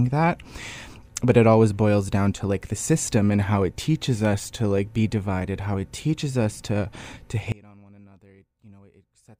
that but it always boils down to like the system and how it teaches us to like be divided how it teaches us to to hate on one another it, you know it sets